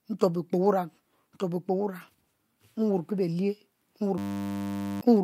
e' ntuobo ikp wurang ntuobo kpo wurang wurki belie nwriki nwuro